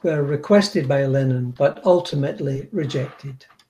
were requested by Lennon, but ultimately rejected.